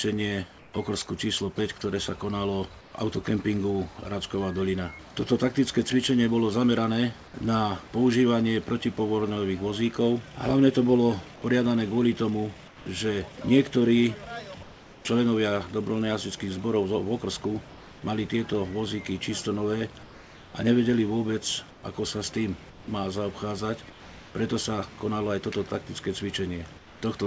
cvičenie okrsku číslo 5, ktoré sa konalo v autokempingu Račková dolina. Toto taktické cvičenie bolo zamerané na používanie protipovornových vozíkov. Hlavne to bolo poriadané kvôli tomu, že niektorí členovia dobrovoľných zborov v okrsku mali tieto vozíky čisto nové a nevedeli vôbec, ako sa s tým má zaobchádzať preto sa konalo aj toto taktické cvičenie. Tohto